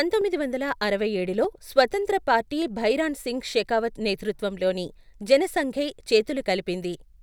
పంతొమ్మిది వందల అరవై ఏడులో స్వతంత్ర పార్టీ భైరాన్ సింగ్ షెకావత్ నేతృత్వంలోని జనసంఘ్తో చేతులు కలిపింది.